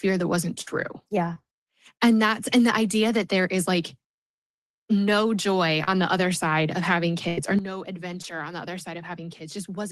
fear that wasn't true. Yeah. And that's and the idea that there is like no joy on the other side of having kids or no adventure on the other side of having kids just wasn't